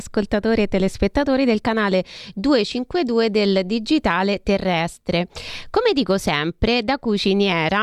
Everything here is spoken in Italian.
radioascoltatori e telespettatori del canale 252 del Digitale Terrestre. Come dico sempre, da cuciniera